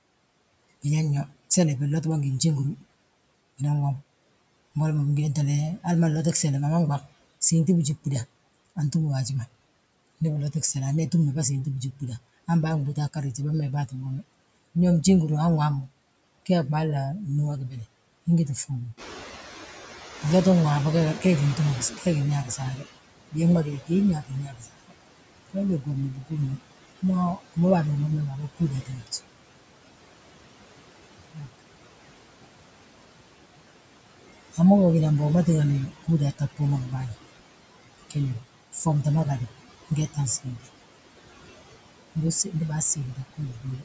Biñaŋn yo gsele binlotbà ngi njingúru, binan wom. Boli mo hali ma nloti gsele, mama ɓaŋ siimtibijúɓuda antúwa ajima, ndi binloti gsele anan yaa túmnabà siimtibijúɓuda. Han bâa gbúuta ga riija, bâa ma yaa bâa ttin womwi, ñe ginjínguru han wammu gee a ɓaalna Núwa gébele, ingiti fuuŋ mo. Bloti waabo ge, gee gi ntúm, gee gi nñaa gisaage, biñaŋ ma nyaa gee ttin ñaa gisaage, gee gi womi bigúudnan. Mo gima bâan bége nwomna waabo bgúudaa ggaaj. Hamo bâgí nan bo wi ma tíngani bgúudaa tta bbuuma ngi bâan, ge ñóbu, ffomte ma gadu, ngi hetan siimnde, ndi baasiimnde bgúudi bduulu.